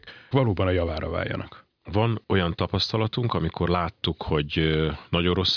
valóban a javára váljanak? van olyan tapasztalatunk, amikor láttuk, hogy nagyon rossz